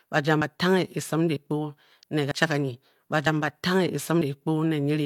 bajam batanghe esim dehkpo ne kachadganyi. bajsam batanghe esim dehkpo ne nyirinyi.